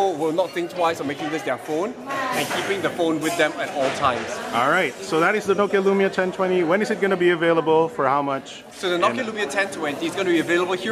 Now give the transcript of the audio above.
will not think twice of making this their phone and keeping the phone with them at all times. All right. So that is the Nokia Lumia 1020. When is it going to be available? For how much? So the Nokia and Lumia 1020 is going to be available here